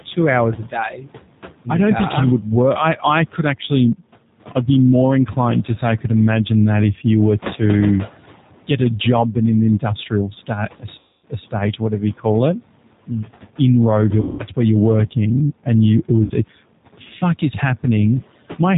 two hours a day. I don't car. think you would work. I I could actually I'd be more inclined to say I could imagine that if you were to get a job in an industrial state, estate, whatever you call it, mm. in Rowville, that's where you're working, and you it was a what the fuck is happening? My